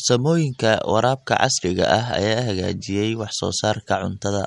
Farsamooyinka waraabka casriga ah ayaa hagaajiyay wax soo saarka cuntada.